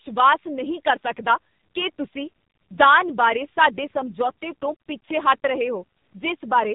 ਵਿਸ਼ਵਾਸ ਨਹੀਂ ਕਰ ਸਕਦਾ ਕੀ ਤੁਸੀਂ ਦਾਨ ਬਾਰੇ ਸਾਡੇ ਸਮਝੌਤੇ ਤੋਂ ਪਿੱਛੇ ਹਟ ਰਹੇ ਹੋ ਜਿਸ ਬਾਰੇ